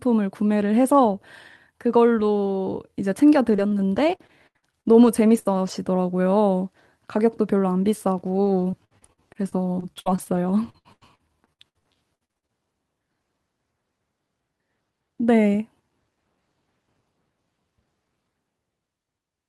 상품을 구매를 해서 그걸로 이제 챙겨 드렸는데 너무 재밌어 하시더라고요. 가격도 별로 안 비싸고 그래서 좋았어요. 네,